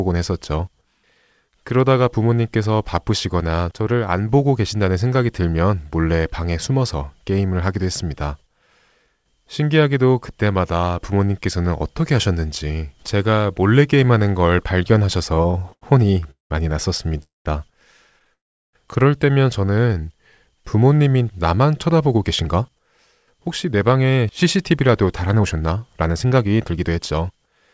했었죠. 그러다가 부모님께서 바쁘시거나 저를 안 보고 계신다는 생각이 들면 몰래 방에 숨어서 게임을 하기도 했습니다. 신기하게도 그때마다 부모님께서는 어떻게 하셨는지 제가 몰래 게임하는 걸 발견하셔서 혼이 많이 났었습니다. 그럴 때면 저는 부모님이 나만 쳐다보고 계신가? 혹시 내 방에 CCTV라도 달아놓으셨나? 라는 생각이 들기도 했죠.